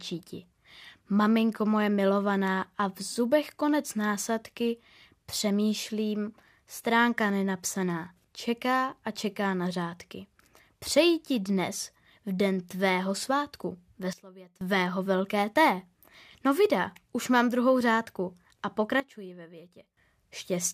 začíti. Maminko moje milovaná a v zubech konec násadky přemýšlím, stránka nenapsaná, čeká a čeká na řádky. Přeji ti dnes, v den tvého svátku, ve slově tvého velké T. No vida, už mám druhou řádku a pokračuji ve větě. Štěstí,